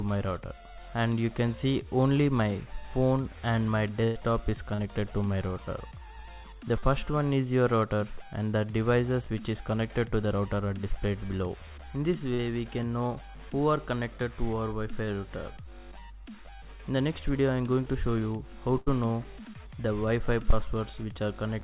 my router and you can see only my phone and my desktop is connected to my router. The first one is your router and the devices which is connected to the router are displayed below. In this way we can know who are connected to our Wi-Fi router. In the next video I am going to show you how to know the Wi-Fi passwords which are connected